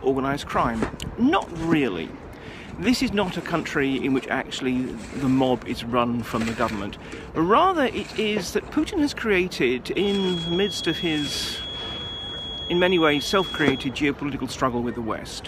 organised crime? Not really. This is not a country in which actually the mob is run from the government. Rather, it is that Putin has created, in the midst of his, in many ways, self created geopolitical struggle with the West,